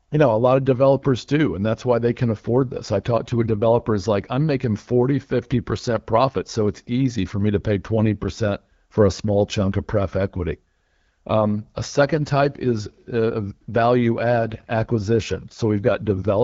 you know, a lot of developers do, and that's why they can afford this. I talked to a developer is like, I'm making 40, 50% profit, so it's easy for me to pay 20% for a small chunk of pref equity. Um, a second type is uh, value add acquisition. So we've got development